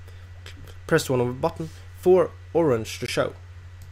pressed one of the button for orange to show.